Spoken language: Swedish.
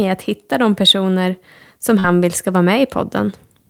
i att hitta de personer som han vill ska vara med i podden.